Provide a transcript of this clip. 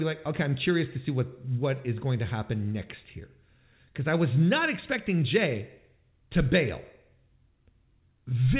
be like okay i'm curious to see what what is going to happen next here because i was not expecting jey to bail very